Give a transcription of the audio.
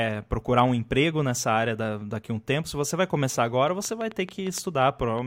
quer procurar um emprego nessa área da, daqui a um tempo, se você vai começar agora, você vai ter que estudar provavelmente